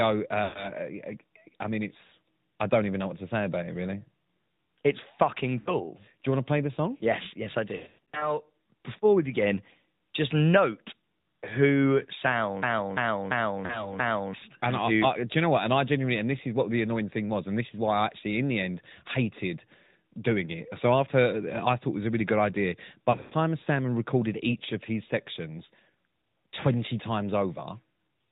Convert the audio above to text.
video, uh, I mean, it's I don't even know what to say about it really. It's fucking cool. Do you want to play the song? Yes, yes, I do. Now, before we begin, just note who sounds artist. And I, I, do you know what? And I genuinely, and this is what the annoying thing was, and this is why I actually, in the end, hated doing it. So after I thought it was a really good idea. By the time Salmon recorded each of his sections twenty times over,